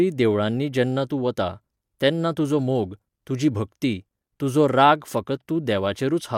देवळांनी जेन्ना तूं वता, तेन्ना तुजो मोग, तुजी भक्ती, तुजो राग फकत तूं देवाचेरूच